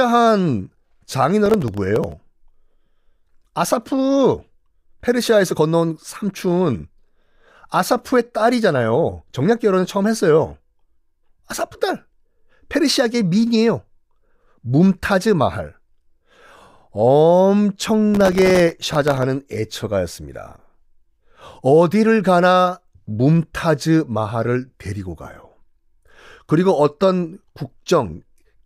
샤자한 장인어른 누구예요? 아사프 페르시아에서 건너온 삼촌 아사프의 딸이잖아요. 정략 결혼을 처음 했어요. 아사프 딸. 페르시아계 민이에요. 뭄타즈 마할. 엄청나게 샤자하는 애처가였습니다. 어디를 가나 뭄타즈 마할을 데리고 가요. 그리고 어떤 국정,